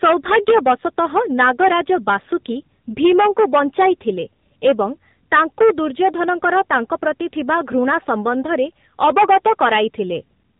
ସୌଭାଗ୍ୟବଶତଃ, ନାଗ ରାଜ ବାସୁକି ଭୀମଙ୍କୁ ବଞ୍ଚାଇଥିଲେ ଏବଂ ତାଙ୍କୁ ଦୁର୍ଯ୍ୟୋଧନଙ୍କର ତାଙ୍କ ପ୍ରତି ଥିବା ଘୃଣା ସମ୍ବନ୍ଧରେ ଅବଗତ କରାଇଥିଲେ ।